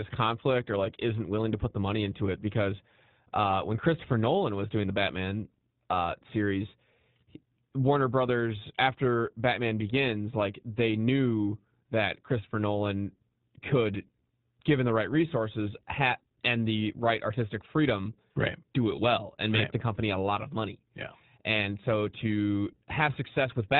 this conflict or like isn't willing to put the money into it because uh, when Christopher Nolan was doing the Batman uh, series, Warner Brothers after Batman Begins, like they knew that Christopher Nolan could, given the right resources, and the right artistic freedom, right. do it well and make right. the company a lot of money. Yeah. And so to have success with